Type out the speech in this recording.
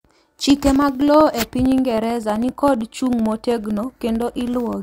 chike mag lowo e piny ingereza nikod chung motegno kendo iluwogi